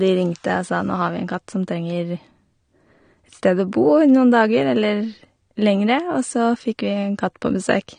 De ringte og sa nå har vi en katt som trenger et sted å bo i noen dager eller lengre, og så fikk vi en katt på besøk.